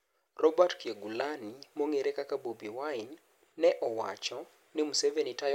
Robert Kyagulani mong'ere kaka Bobbi Wine ne owacho ni Museveni tayo